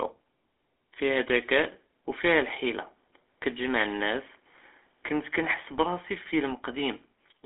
פיהא דְּכָּאא ו פִיהָא חִילָה, כִּתְגְ׳מַע נאס. כנת כּנחס בִּראסִי פִילְם קדִים